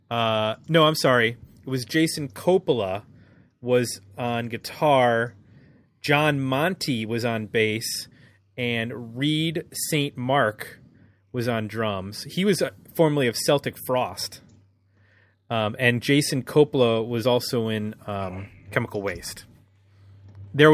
Uh, no, I'm sorry. It was Jason Coppola was on guitar, John Monte was on bass, and Reed St. Mark was on drums. He was uh, formerly of Celtic Frost. Um, and Jason Coppola was also in um, Chemical Waste there